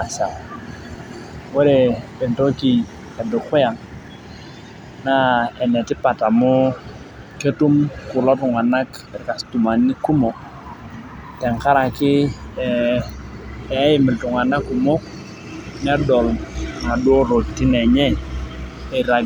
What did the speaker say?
ore entoki edukuya na enetipat amu ketum kulo tunganak irkastomani kumok tenkaraki eim ltunganak kumok nedol naduo tokitin enye